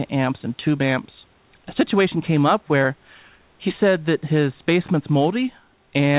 amps and tube amps a situation came up where he said that his basement's moldy